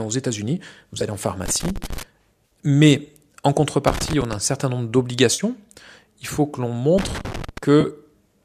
aux États-Unis. Vous allez en pharmacie. Mais en contrepartie, on a un certain nombre d'obligations. Il faut que l'on montre que